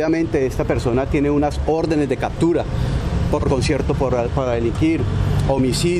Obviamente esta persona tiene unas órdenes de captura por concierto para delinquir, homicidio,